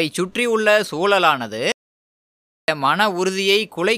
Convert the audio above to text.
சுற்றியுள்ள சூழலானது மன உறுதியை குலைக்கும்